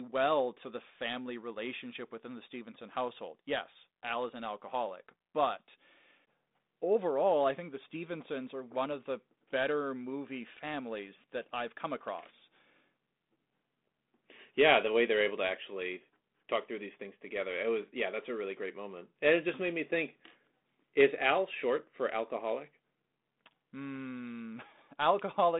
well to the family relationship within the Stephenson household. Yes, Al is an alcoholic, but overall, I think the Stephensons are one of the better movie families that I've come across. Yeah, the way they're able to actually talk through these things together. It was yeah, that's a really great moment. And it just made me think is Al short for alcoholic? Hmm. Alcoholic